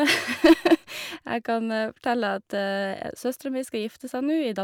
jeg kan fortelle at søstera mi skal gifte seg nu, i